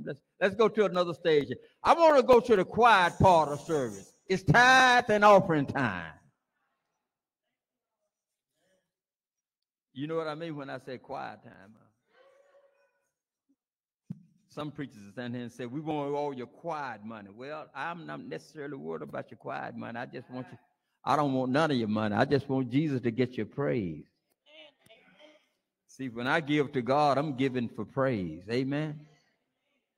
Let's let's go to another stage. I want to go to the quiet part of service. It's tithe and offering time. You know what I mean when I say quiet time. Some preachers are standing here and say, We want all your quiet money. Well, I'm not necessarily worried about your quiet money. I just want you, I don't want none of your money. I just want Jesus to get your praise. See, when I give to God, I'm giving for praise. Amen.